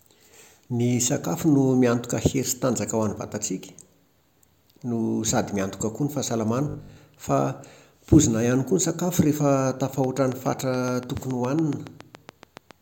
Ny sakafo no miantoka hery sy tanjaka ho an'ny vatantsika no sady miantoka koa ny fahasalamana, Fa poizina ihany koa ny sakafo rehefa tafahoatra ny fatra tokony hohanina